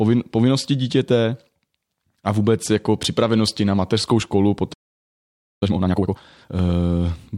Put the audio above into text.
povin- povinnosti dítěte, a vůbec jako připravenosti na mateřskou školu, potažmo na nějakou jako uh,